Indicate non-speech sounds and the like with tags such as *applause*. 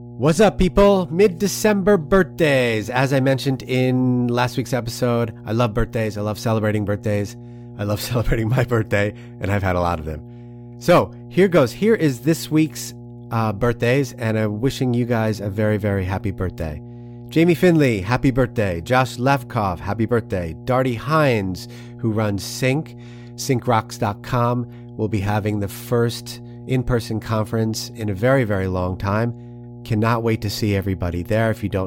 What's up, people? Mid December birthdays. As I mentioned in last week's episode, I love birthdays. I love celebrating birthdays. I love *laughs* celebrating my birthday, and I've had a lot of them. So here goes. Here is this week's uh, birthdays, and I'm wishing you guys a very, very happy birthday. Jamie Finley, happy birthday. Josh Levkov, happy birthday. Darty Hines, who runs Sync, syncrocks.com, will be having the first in person conference in a very, very long time. Cannot wait to see everybody there. If you don't